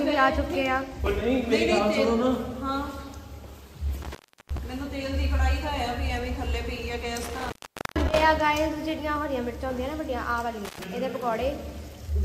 ਵੀ ਆ ਚੁੱਕੇ ਆ ਪਰ ਨਹੀਂ ਮੇਰੀ ਗੱਲ ਸੁਣੋ ਨਾ ਹਾਂ ਮੈਨੂੰ ਤੇਲ ਦੀ ਕੜਾਈ ਦਾ ਆਇਆ ਵੀ ਐਵੇਂ ਥੱਲੇ ਪਈ ਆ ਗੈਸ ਰਿਹਾ ਗਾਇਸ ਜਿਹੜੀਆਂ ਹਰੀਆਂ ਮਿਰਚਾਂ ਹੁੰਦੀਆਂ ਨਾ ਵੱਡੀਆਂ ਆ ਵਾਲੀਆਂ ਇਹਦੇ ਪਕੌੜੇ